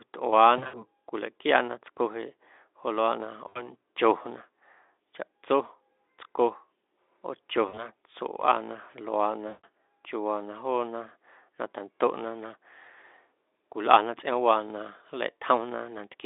cwitꞌuaana oo cwilaquiaana tsco jeꞌ joꞌ luaaꞌ na ꞌoochona chaꞌtso tsco ꞌoochona tsueꞌwꞌaana luaaꞌ chiuuwaa na joona na tandoꞌna na cwilꞌana tsꞌiaaⁿwaa na nlatjomna nantquie